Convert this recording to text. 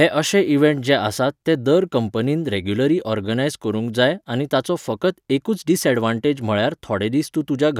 हे अशे इव्हँट जे आसात ते दर कंपनीन रॅग्युलरी ऑर्गनायज करुंक जाय आनी ताचो फकत एकूच डिसऍडवान्टेज म्हळ्यार थोडे दिस तूं तुज्या